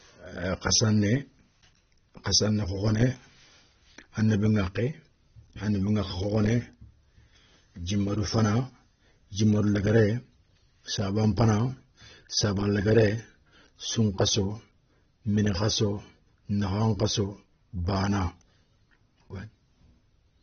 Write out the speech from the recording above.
Khassané, khassané khokhoné, anébi ŋakhé, anébi ŋakhé khokhoné, djimédi fana, djimédi léguéré, saban fana, saban léguéré, sounkhasso, mini khasso, nakhan khasso, bana.